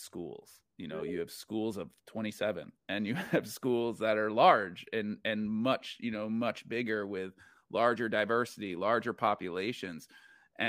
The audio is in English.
schools you know mm-hmm. you have schools of 27 and you have schools that are large and and much you know much bigger with larger diversity larger populations